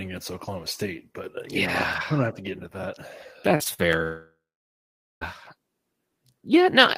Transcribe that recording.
against oklahoma state but uh, yeah i i don't have to get into that that's fair yeah, no,